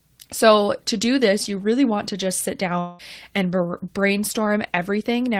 So, to do this, you really want to just sit down and brainstorm everything. Now,